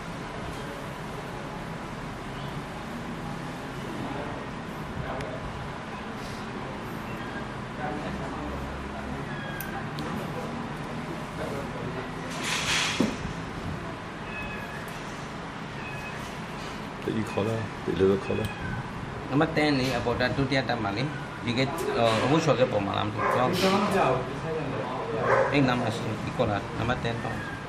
you call her the little call her နံပါတ်10လေးအပေါ်တာဒုတိယတက်မှာလေဒီကအခုချော်ကပေါ်မှာလားမသိဘူးကျွန်တော်အဲ့နာမရှိဒီကောလာနံပါတ်10ပေါ့